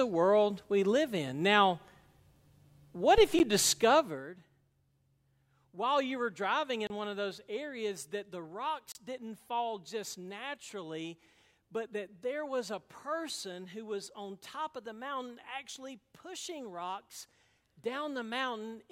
world we live in. Now, what if you discovered while you were driving in one of those areas that the rocks didn't fall just naturally, but that there was a person who was on top of the mountain actually pushing rocks down the mountain